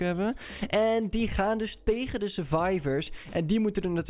hebben. En die gaan dus tegen de survivors. En die moeten er natuurlijk